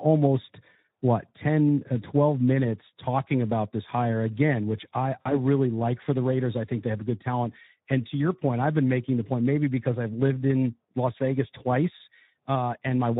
almost what 10 uh, 12 minutes talking about this hire again which i really like for the raiders i think they have a good talent and to your point i've been making the point maybe because i've lived in las vegas twice uh, and my